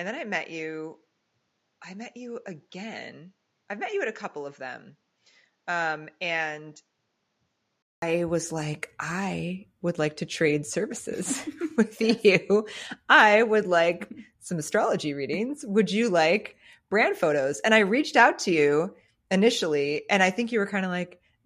And then I met you. I met you again. I've met you at a couple of them um, and I was like, I would like to trade services with you. I would like some astrology readings. Would you like brand photos? And I reached out to you initially, and I think you were kind of like,